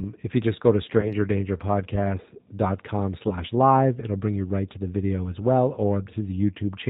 if you just go to strangerdangerpodcast.com slash live, it'll bring you right to the video as well or to the YouTube